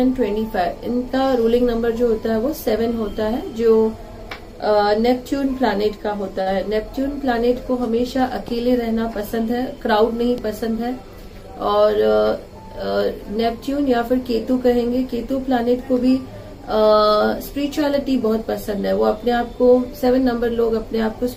and twenty five इनका ruling number जो होता है वो सेवन होता है जो नेपच्यून प्लानिट का होता है नेपच्यून प्लानिट को हमेशा अकेले रहना पसंद है क्राउड नहीं पसंद है और नेपच्यून या फिर केतु कहेंगे केतु प्लानिट को भी स्पिरिचुअलिटी बहुत पसंद है वो अपने आप को सेवन नंबर लोग अपने आप को